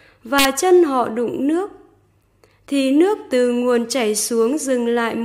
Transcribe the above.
và chân họ đụng nước, thì nước từ nguồn chảy xuống dừng lại